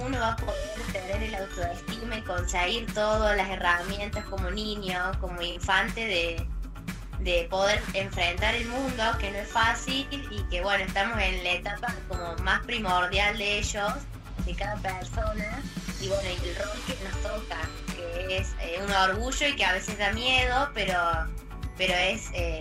uno va a poder tener el autoestima y conseguir todas las herramientas como niño, como infante de, poder enfrentar el mundo, que no es fácil y que bueno, estamos en la etapa como más primordial de ellos, de cada persona, y bueno, el rol que nos toca, que es eh, un orgullo y que a veces da miedo, pero, pero es, eh,